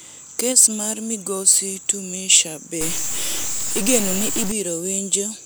Kes mar migosi Tumushabe igeno ni ibiro winjo